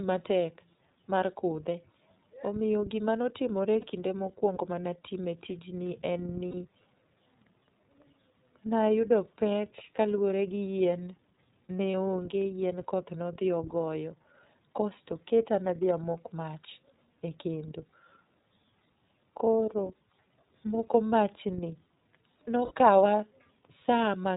matek mar kudhe. Omiyo gima notimore e kinde mokuongo manatime tijni en ni nayudo pek kaluore gi yien neonge ,yien koth nodhi ogoyo kasto oketani adhi amok mach e kendo, koro moko machni nokawa saa